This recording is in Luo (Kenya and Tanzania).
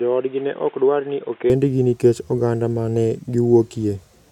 Joodgi ne ok dwar ni okendgi nikech oganda ma ne giwuokie.